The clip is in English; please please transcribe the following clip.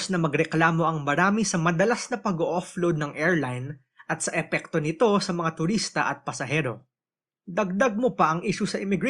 na magreklamo ang marami sa madalas na pag-offload ng airline at sa epekto nito sa mga turista at pasahero. Dagdag mo pa ang isyu sa